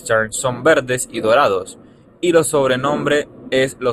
son verdes y dorados, y el sobrenombre es los